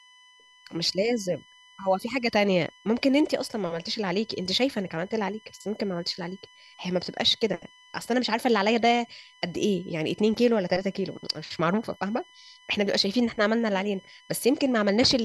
مش لازم هو في حاجة تانية ممكن انت اصلا ما عملتيش اللي عليكي انت شايفة انك عملت اللي عليكي بس ممكن ما عملتيش اللي عليكي هي ما بتبقاش كده اصل انا مش عارفة اللي عليا ده قد ايه يعني 2 كيلو ولا 3 كيلو مش معروفة فاهمة احنا بنبقى شايفين ان احنا عملنا اللي علينا بس يمكن ما عملناش اللي